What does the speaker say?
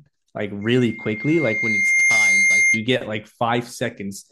like really quickly, like when it's timed, like you get like five seconds